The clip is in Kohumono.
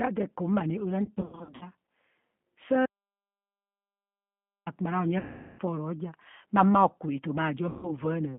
ado ekem anini ora nto no ja, saa saa. ku ma raonyeng j̢̢̢̣a ahumo auku etoma ajo vaana.